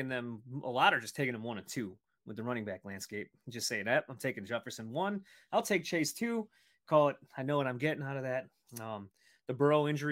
them a lot, are just taking them one and two with the running back landscape. Just say that I'm taking Jefferson one. I'll take Chase two. Call it. I know what I'm getting out of that. Um, the Burrow injury